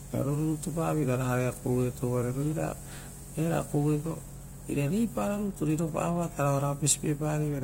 oaia roru rutu pavera raia koueto. Era koueto era reipara rutu riropara vavatara oara opesipie pareveira